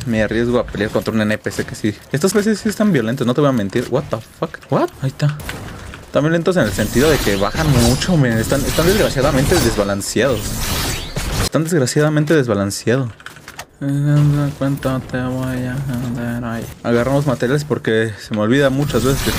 me arriesgo a pelear contra un NPC que sí. Estos NPCs sí están violentos, no te voy a mentir. What the fuck? What? Ahí está. Están violentos en el sentido de que bajan mucho, Están, están desgraciadamente desbalanceados. Están desgraciadamente desbalanceados te voy a ahí? Agarramos materiales porque se me olvida muchas veces que es